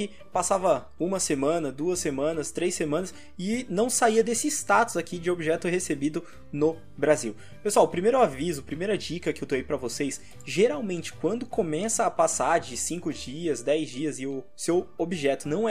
passava uma semana, duas semanas, três semanas e não saía desse status aqui de objeto recebido no Brasil. Pessoal, primeiro aviso, primeira dica que eu tô aí para vocês, geralmente quando começa a passar de cinco dias, 10 dias e o seu objeto não